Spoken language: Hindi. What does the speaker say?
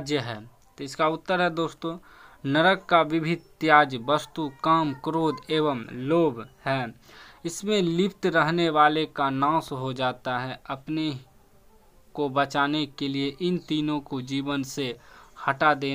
है तो इसका उत्तर है दोस्तों नरक का विभिन्न त्याज वस्तु काम क्रोध एवं लोभ है इसमें लिप्त रहने वाले का नाश हो जाता है अपने को बचाने के लिए इन तीनों को जीवन से हटा